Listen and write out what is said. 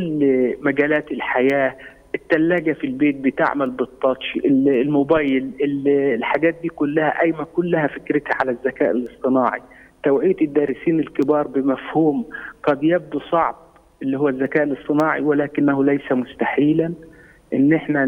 مجالات الحياه الثلاجه في البيت بتعمل بالتاتش الموبايل الحاجات دي كلها قايمه كلها فكرتها على الذكاء الاصطناعي توعيه الدارسين الكبار بمفهوم قد يبدو صعب اللي هو الذكاء الاصطناعي ولكنه ليس مستحيلا ان احنا